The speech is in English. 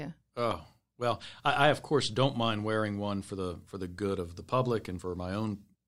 Yeah. Oh, well, I, I, of course don't mind wearing one for the for the good of the public and for my own